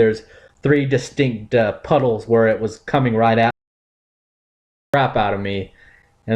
there's three distinct uh, puddles where it was coming right at crap out of me. And